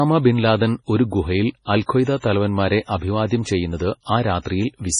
bin Laden ഒരു ഗുഹയിൽ al Qaeda തലവന്മാരെ അഭിവാദ്യം ചെയ്യുന്നത് ആ രാത്രിയിൽ